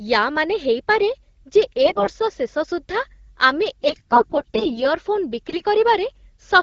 ୟା'ମାନେ ହେଇପାରେ ଯେ ଏ ବର୍ଷ ଶେଷ ସୁଦ୍ଧା ଆମେ ଏକ କୋଟି ଇୟର୍‌ଫୋନ୍ ବିକ୍ରି କରିବାରେ